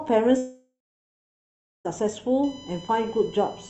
parents successful and find good jobs